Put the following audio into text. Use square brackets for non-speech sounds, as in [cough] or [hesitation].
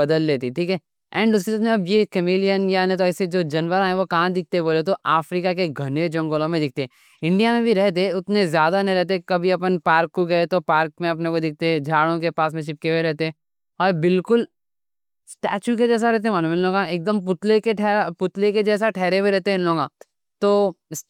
بدل لیتی، ٹھیک ہے۔ اور اس کے ساتھ میں یہ چیمیلین یعنی جو جنور آئے ہیں وہ کہاں دکھتے بولے تو آفریقہ کے گھنے جنگلوں میں دکھتے ہیں۔ انڈیا میں بھی رہتے، اتنے زیادہ نہیں رہتے۔ کبھی اپن پارک کو گئے تو پارک میں اپنے کو دکھتے، جھاڑوں کے پاس میں چپکے وے رہتے۔ اور [hesitation] بالکل سٹیچو کے جیسا [hesitation] ٹھہرے وے رہتے ہیں۔ ان لوگا تو